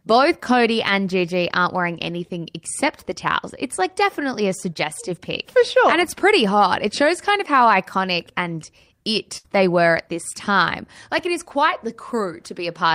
Both Cody and Gigi aren't wearing anything except the towels. It's like definitely a suggestive pick. For sure. And it's pretty hot. It shows kind of how iconic and it they were at this time. Like it is quite the crew to be a part